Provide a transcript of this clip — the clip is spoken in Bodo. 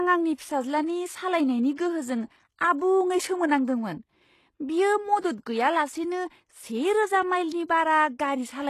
आंनि फिसाज्लानि सालायनायनि गोहोजों आबुङै सोमोनांदोंमोन। बियो मदद गैयालासेनो सेरोजा माइलनि बारा गारि